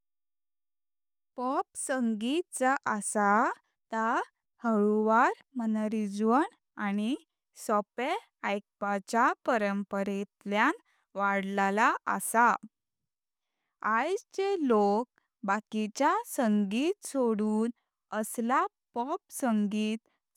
पॉप संगीत जा आस आता हलुवार मंरीज्वान आनी सोप्या आइकपच्या परम्परेंतल्यां वाडलां आसा। आयज चे लोक बकिच्या संगीत सोडून असला पॉप संगीत